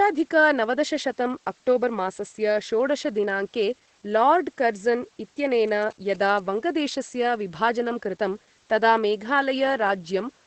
पञ्चाधिक नवदशशतं अक्टोबर् मासस्य षोडश दिनाङ्के लार्ड् कर्ज़न् इत्यनेन यदा वङ्गदेशस्य विभाजनं कृतं, तदा मेघालय राज्यं